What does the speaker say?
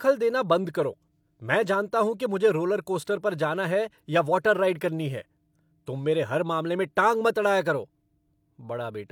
देना बंद करो, मैं जानता हूँ कि मुझे रोलरकोस्टर पर जाना है या वॉटर राइड करनी है। तुम मेरे हर मामले में टांग मत अड़ाया करो। बड़ा बेटा